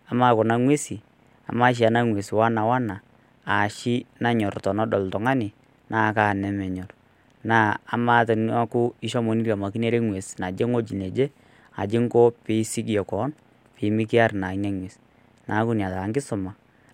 emaa kuna ngwesin amaa oshii ena ngwes wena wena aashi nenyor tenedol oltungani naa kaa nemenyorr naa emaa teneaku ishomo niriamakinore engwes naje eweji neje aja inko piisikie koon peemikirr naa ina ngwes neeku ina taa enkisuma